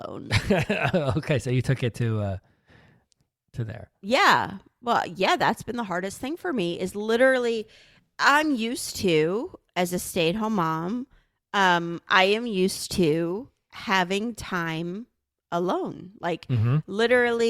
alone. okay, so you took it to uh to there. Yeah. Well, yeah, that's been the hardest thing for me is literally I'm used to as a stay-at-home mom um, I am used to having time alone. Like mm-hmm. literally,